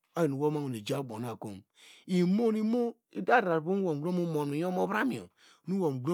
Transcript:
oyi nu womavu ja ubow nakom imo nu imo, ide arara vonu momon miwin omovramyo no wo ogo